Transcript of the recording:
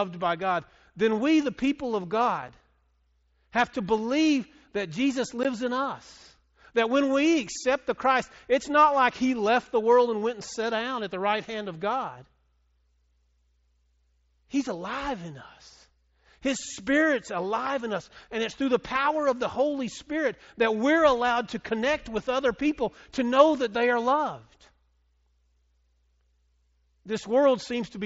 loved by God, then we, the people of God, have to believe that Jesus lives in us. That when we accept the Christ, it's not like he left the world and went and sat down at the right hand of God. He's alive in us. His Spirit's alive in us. And it's through the power of the Holy Spirit that we're allowed to connect with other people to know that they are loved this world seems to be